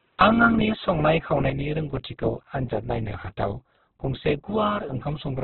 आं आंनि संनाय-खावनायनि रोंग'थिखौ आन्जाद नायनो हाथाव गंसे गुवार ओंखाम